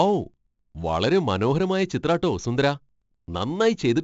! വളരെ മനോഹരമായ ചിത്രാട്ടോ സുന്ദരാ! നന്നായി ചെയ്തിട്ടുണ്ട്